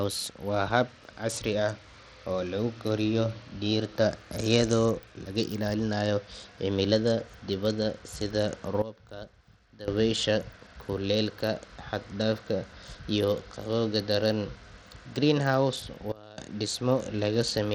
waa hab casri ah oo lagu koriyo dhirta iyadoo laga ilaalinayo cimilada dibadda sida roobka, dabaysha, kulaylka xad dhaafka ah iyo qabowga daran. Greenhouse waa dhismo laga